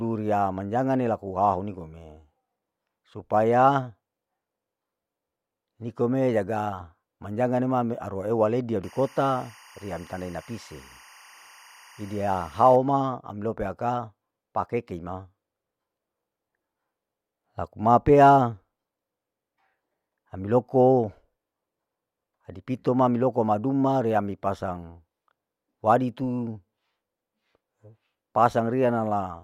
ria manjangan ee laku hahu nikome, supaya nikome jaga manjangane ma mearua eu waleidie dikota, riya mitanei napise, hidia haho ma ami loupe ya kaa pakeke ima, laku ma pea ami loko adipito ma miloko maduma reami pasang waditu, pasang rianala